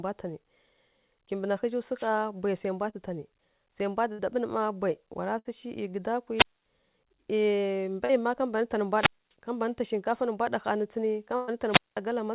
mbwa ta nǝ. Kimbǝ naghǝ zhi swu gha bwayi swai mbwa tǝ ta nǝ. Swai mbwa ɗǝ ɗǝɓǝ nǝ mma bwayi, wa ra sǝ shi ˈyi gǝdakwi, mbai ma ká mban ta nǝ mbwa ka mban ta shinkafa nǝ mbwa ɗa kána tsǝnǝ, ka mban ta kalama